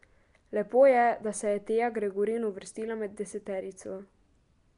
Lepo je, da se je Teja Gregorin uvrstila med deseterico.